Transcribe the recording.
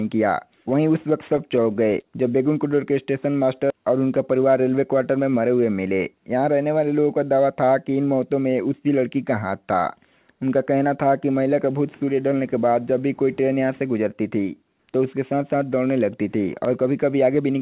किया वहीं उस वक्त सब चौंक गए जब बेगुनकोडोर के स्टेशन मास्टर और उनका परिवार रेलवे क्वार्टर में मरे हुए मिले यहाँ रहने वाले लोगों का दावा था कि इन मौतों में उसी लड़की का हाथ था उनका कहना था कि महिला का भूत सूर्य डलने के बाद जब भी कोई ट्रेन यहाँ से गुजरती थी तो उसके साथ साथ दौड़ने लगती थी और कभी कभी आगे भी